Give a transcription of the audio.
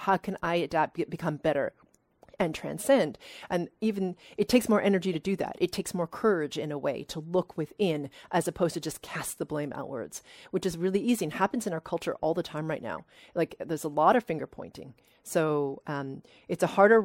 How can I adapt, become better? and transcend. And even it takes more energy to do that. It takes more courage in a way to look within as opposed to just cast the blame outwards, which is really easy and happens in our culture all the time right now. Like there's a lot of finger pointing. So um, it's a harder